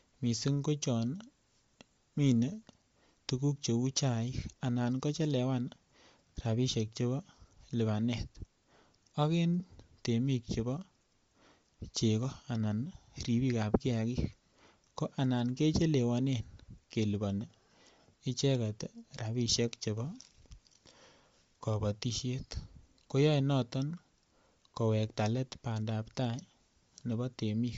mising ko chon minei tuguk cheu chaik anan kochelewan rabisiek chebo lipanet ak en temik chebo chego anan ribikap kiagik ko anan kechelewonen kelipani icheget rabisiek chebo kabatisiet ko yoe noton kowekta let bandap tai nebo temik